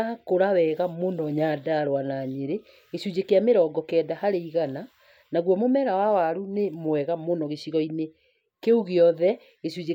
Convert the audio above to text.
ĩrakũra wega mũno Nyandarua na Nyeri (gĩcunjĩ kĩa mĩrongo kenda harĩ igana) naguo mũmera wa waru nĩ mwega mũno gĩcigo-inĩ kĩu gĩothe (gĩcunjĩ